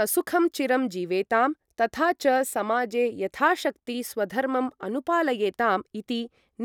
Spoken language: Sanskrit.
ससुखं चिरं जीवेतां तथा च समाजे यथाशक्ति स्वधर्मम् अनुपालयेताम् इति